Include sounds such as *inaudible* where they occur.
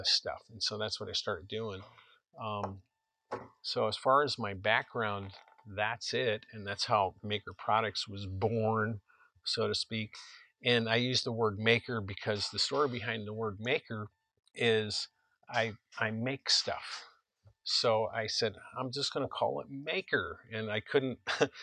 this stuff. And so that's what I started doing. Um, so as far as my background, that's it. And that's how Maykker Products was born, so to speak. And I use the word maker because the story behind the word maker is I I make stuff. So I said, I'm just going to call it Maker, and I couldn't *laughs*